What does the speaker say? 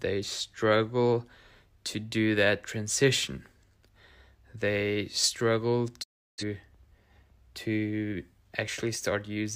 they struggle to do that transition they struggle to to actually start using